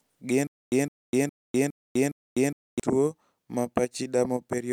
gin tuwo marpachydermoperiostosis